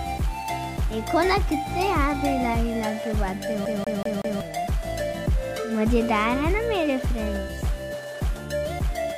देखो ना कितने यहाँ पे हिला के बातें है मज़ेदार है ना मेरे फ्रेंड्स